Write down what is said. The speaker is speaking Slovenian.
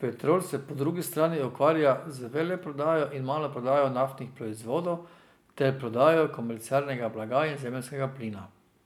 Petrol se po drugi strani ukvarja z veleprodajo in maloprodajo naftnih proizvodov ter prodajo komercialnega blaga in zemeljskega plina.